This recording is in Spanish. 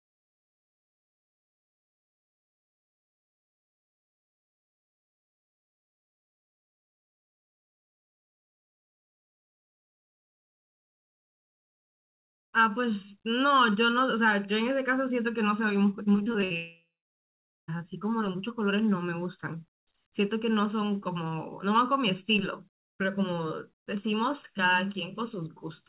Ah, pues no, yo no, o sea, yo en ese caso siento que no sabemos mucho de así como de muchos colores no me gustan. Siento que no son como, no van con mi estilo, pero como decimos, cada quien con sus gustos.